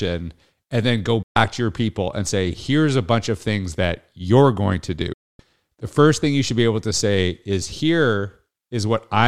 and then go back to your people and say, here's a bunch of things that you're going to do. The first thing you should be able to say is, here is what I'm